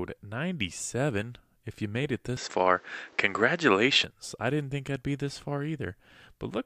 97. If you made it this far, congratulations. I didn't think I'd be this far either. But look